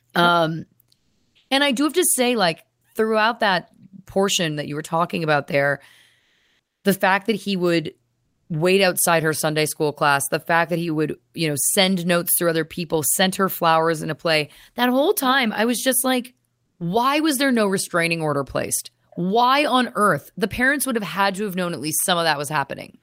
Um and I do have to say like throughout that portion that you were talking about there, the fact that he would wait outside her Sunday school class, the fact that he would, you know, send notes through other people, sent her flowers in a play. That whole time, I was just like, why was there no restraining order placed? Why on earth? The parents would have had to have known at least some of that was happening.